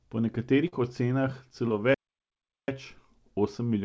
Po nekaterih ocenah celo več, osem